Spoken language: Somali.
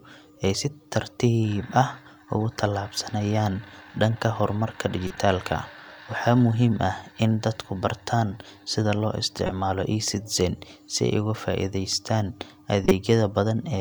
ay si tartiib tartiib ah ugu tallaabsanayaan dhanka horumarka dijitaalka. Waxaa muhiim ah in dadku bartaan sida loo isticmaalo e-Citizen si ay uga faa’iidaystaan adeegyada badan